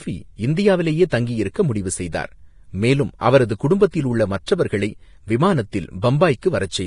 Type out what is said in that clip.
ரஃபி இந்தியாவிலேயே தங்கியிருக்க முடிவு செய்தார், மேலும் அவரது குடும்பத்தில் உள்ள மற்றவர்களை விமானத்தில் பம்பாய்க்கு வரச்